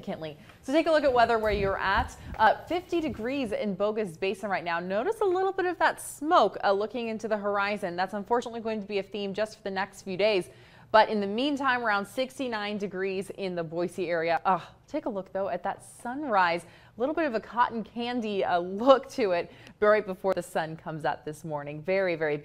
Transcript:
So take a look at weather where you're at. Uh, 50 degrees in Bogus Basin right now. Notice a little bit of that smoke uh, looking into the horizon. That's unfortunately going to be a theme just for the next few days. But in the meantime, around 69 degrees in the Boise area. take a look though at that sunrise. A little bit of a cotton candy uh, look to it right before the sun comes up this morning. Very, very